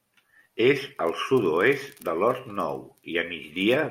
És al sud-oest de l'Hort Nou i a migdia